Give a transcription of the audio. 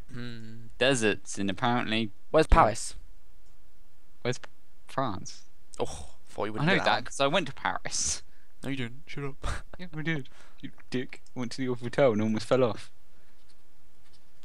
Mm. Deserts and apparently. Where's Paris? Where's France? Oh, thought you would I know that because I went to Paris. No, you didn't. Shut up. yeah, we did. You dick went to the hotel and almost fell off.